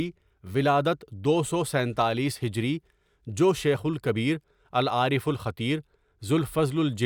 ولادت دو سو سینتالیس ہجری جوشيخ الكبير، العارف الخطیر، ذو الفضل الجلی